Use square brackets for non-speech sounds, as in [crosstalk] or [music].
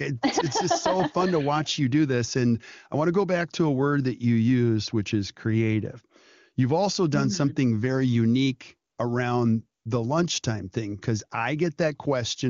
it's just so [laughs] fun to watch you do this. And I want to go back to a word that you used, which is creative. You've also done mm-hmm. something very unique around the lunchtime thing because I get that question